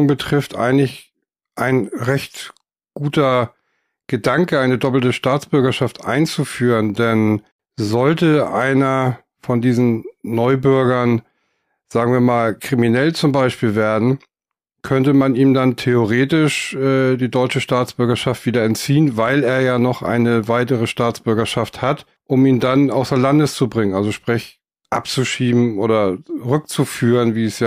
betrifft, eigentlich ein recht guter Gedanke, eine doppelte Staatsbürgerschaft einzuführen. Denn sollte einer von diesen Neubürgern, sagen wir mal, kriminell zum Beispiel werden, könnte man ihm dann theoretisch äh, die deutsche Staatsbürgerschaft wieder entziehen, weil er ja noch eine weitere Staatsbürgerschaft hat, um ihn dann außer Landes zu bringen. Also sprich abzuschieben oder rückzuführen, wie es